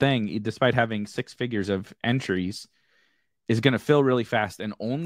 thing despite having six figures of entries is going to fill really fast and only